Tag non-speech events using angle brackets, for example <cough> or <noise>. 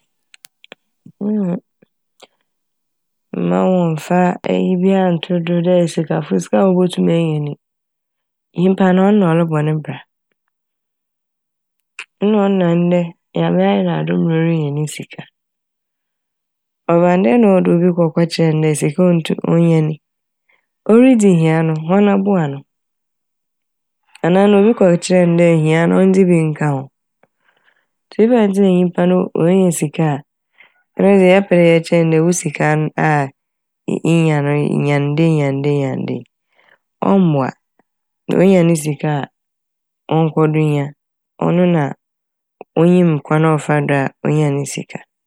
<hesitation> Ma wɔmmfa eyi bia nnto dɛ sikafo sika a wobotum enya ni. Nyimpa no ɔno na ɔrobɔ ne bra <hesitation> na a ɔno na ndɛ Nyame ayɛ n'adom na orinya ne sika ɔba ne dɛn na ɔwɔ dɛ obi kɔ kɛkyerɛ n' dɛ sika a otu - onya ni. Oridzi hia no woana boa no anaa ɔno <noise> mokɔkyerɛ ne dɛ ohia no onndzi bi nka ho. Ntsi ebɛnadze ntsi na nyimpa no oenya sika a ɛno dze <noise> yɛpɛ dɛ yɛkyerɛ ne dɛ wo sika n' a i - inya no nya ne dei nya ne dei nya ne dei ɔmmboa. Onya ne sika a ɔnnkɔ do inya ɔno na onyim kwan a ɔfa do a onyaa ne sika.